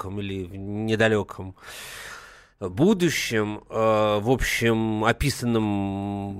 или в недалеком будущем, э, в общем, описанном